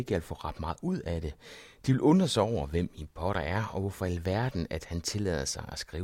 at jeg får ret meget ud af det. De vil undre sig over, hvem min potter er, og hvorfor i verden, at han tillader sig at skrive